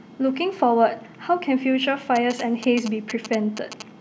looking forward how can future fires and haze be prevented